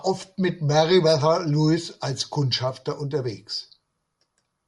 oft mit Meriwether Lewis als Kundschafter unterwegs.